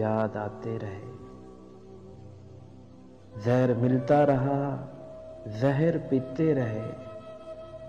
याद आते रहे जहर मिलता रहा जहर पीते रहे